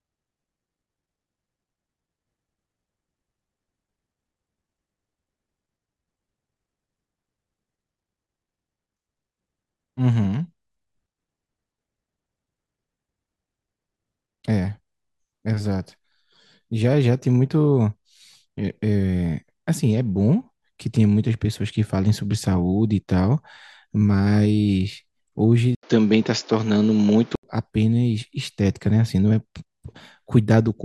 Uhum. É, exato. Já, já tem muito. é, é, assim, é bom que tenha muitas pessoas que falem sobre saúde e tal, mas hoje também está se tornando muito apenas estética, né? Assim, não é cuidar do